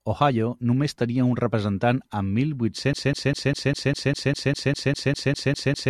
Ohio només tenia un representant en mil vuit-cents